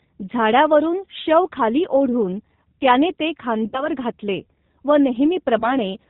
झाडावरून शव खाली ओढून त्याने ते खांद्यावर घातले व नेहमीप्रमाणे